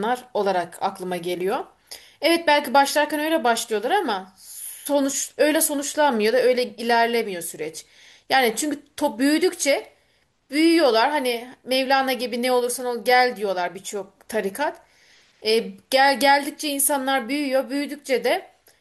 olarak aklıma geliyor. Evet belki başlarken öyle başlıyorlar ama sonuç öyle sonuçlanmıyor da öyle ilerlemiyor süreç. Yani çünkü top büyüdükçe büyüyorlar. Hani Mevlana gibi ne olursan ol gel diyorlar birçok tarikat. E, gel geldikçe insanlar büyüyor. Büyüdükçe de